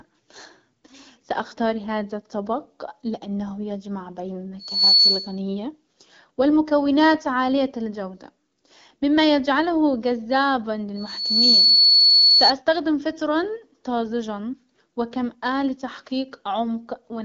ساختار هذا الطبق لانه يجمع بين النكهات الغنية والمكونات عالية الجودة مما يجعله جزابا للمحكمين. ساستخدم فطرا طازجا وكمأة لتحقيق عمق